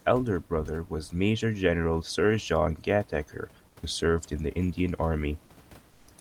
elder brother was Major-General Sir John Gatacre who served in the Indian Army.